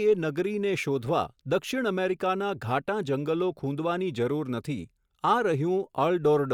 એ નગરીને શોધવા, દક્ષિણ અમેરિકાનાં ઘાટાં જંગલો ખૂંદવાની જરૂર નથી, આ રહ્યું અલ ડોરડો